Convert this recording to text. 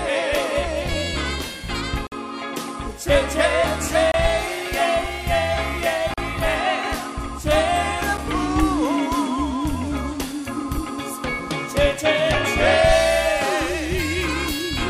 J, J, J.